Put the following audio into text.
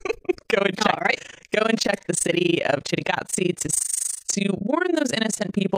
go and check. All right. Go and check the city of Cittàgazze to to warn those innocent